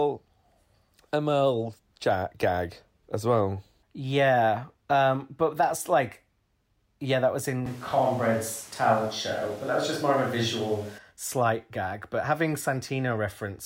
a Merle ja- gag as well? Yeah, um, but that's like, yeah, that was in Kornbread's talent show, but that was just more of a visual slight gag. But having Santino referenced